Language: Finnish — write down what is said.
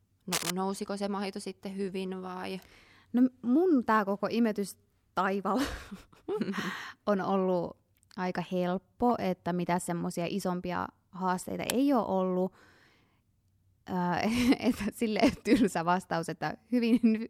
No, nousiko se maito sitten hyvin vai? No mun tämä koko imetys taivaalla on ollut aika helppo, että mitä semmoisia isompia haasteita ei ole ollut. että sille tylsä vastaus, että hyvin,